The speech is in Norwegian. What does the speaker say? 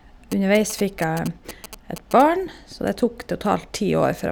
Underveis fikk jeg et barn, så det tok totalt ti år før